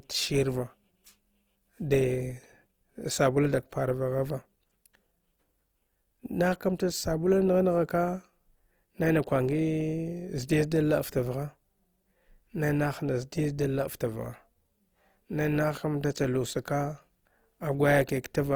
ta hsirva de sabula dag par vgha va nah kamta cha sabula ngha nghaka nai na kwangi zadizda laei fta vgha nai nah na zadizda la’ei fta vgha nai nah kamta cha lusaka a gwaya ka tva